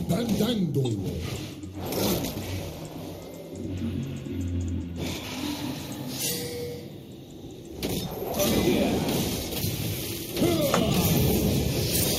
benden doğuyor.